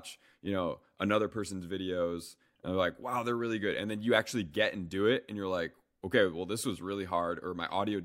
you know, another person's videos, and they're like, wow, they're really good. And then you actually get and do it, and you're like, okay, well, this was really hard, or my audio